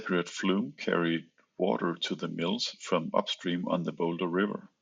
separate flume carried water to the mills from upstream on the Boulder River.